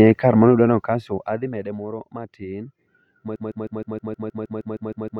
kar mane odwa nokansil adhimede moro matin madgi